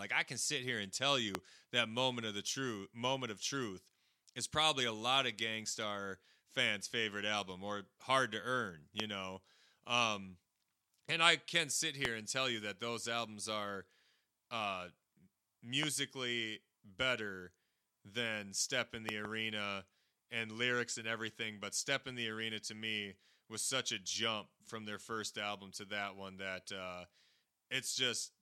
Like I can sit here and tell you that moment of the true moment of truth is probably a lot of Gang Starr fans' favorite album or hard to earn, you know. Um, and I can sit here and tell you that those albums are uh, musically better than Step in the Arena and lyrics and everything, but Step in the Arena to me was such a jump from their first album to that one that uh, it's just